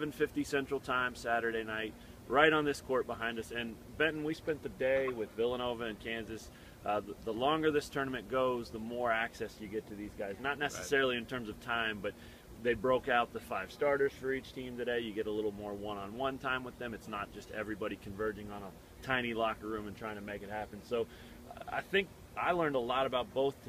7:50 Central Time Saturday night, right on this court behind us. And Benton, we spent the day with Villanova and Kansas. Uh, the, the, longer this tournament goes, the more access you get to these guys. Not necessarily right. in terms of time, but they broke out the five starters for each team today. You get a little more one-on-one time with them. It's not just everybody converging on a tiny locker room and trying to make it happen. So I think I learned a lot about both